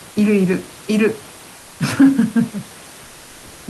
いるいる、いる。い